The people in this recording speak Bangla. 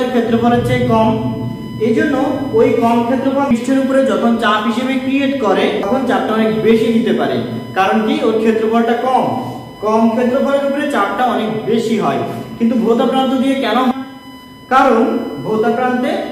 ক্ষেত্রফলের চেয়ে কম এই জন্য ওই কম ক্ষেত্রফল পৃষ্ঠের উপরে যখন চাপ হিসেবে ক্রিয়েট করে তখন চাপটা অনেক বেশি নিতে পারে কারণ কি ওর ক্ষেত্রফলটা কম কম ক্ষেত্রফলের উপরে চাপটা অনেক বেশি হয় কিন্তু ভৌত প্রান্ত দিয়ে কেন কারণ ভৌত প্রান্তে